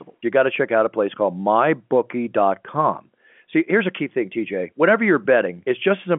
You got to check out a place called mybookie.com. See, here's a key thing, TJ. Whatever you're betting, it's just as